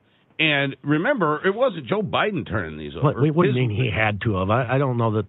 And remember, it wasn't Joe Biden turning these over. What, what do you mean he had to have? I, I, don't know that